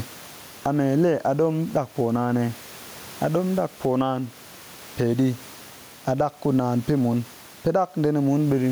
a mee lee a ɗom ɗak poo naan ni eh? A ɗom ɗak poo naan peɗi a ɗak ku naan pɨ mun, pɨ ɗak ndee ni mun ɓe